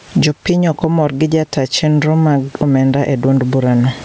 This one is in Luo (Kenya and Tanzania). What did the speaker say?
Jopiny okomor gi jataa chendro mag omenda e duond bura no